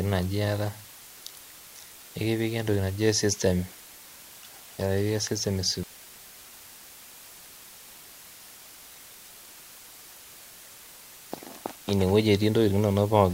inkarn aja iata nikipiki entoki najii system ineweji etii ntokitin inono pookin